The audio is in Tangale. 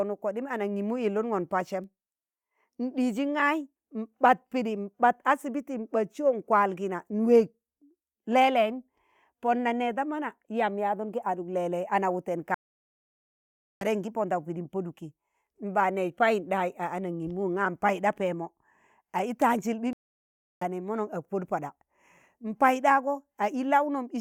npọnụk kọɗim anaṇgimu yilụngọn padsẹm nɗizin gai mbat pidi mbat asibiti mbat so n'kwal kina n'weeg le leem pọn na nee da mana yam yaadụn gi adụk lẹ lẹi ana- wụtẹn padi ngi pondau pidi poduki m'ba neez payinɗai a anaṇgimu ṇga npaiɗa pẹẹmọ a i tạan silipim taani monoṇ ak pod pada, npaiɗago a i laụnọm